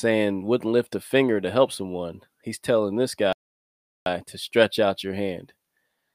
saying wouldn't lift a finger to help someone, he's telling this guy to stretch out your hand.